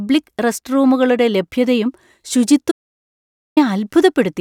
Public റെസ്റ്റ്‌റൂമുകളുടെ ലഭ്യതയും, ശുചിത്വവും എന്നെ അത്ഭുതപ്പെടുത്തി.